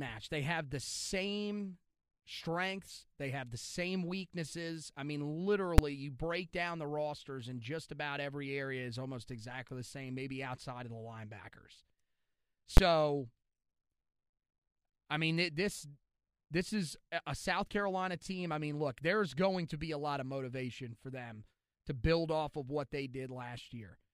matched. They have the same strengths, they have the same weaknesses. I mean, literally, you break down the rosters, and just about every area is almost exactly the same, maybe outside of the linebackers. So, I mean, this. This is a South Carolina team. I mean, look, there's going to be a lot of motivation for them to build off of what they did last year.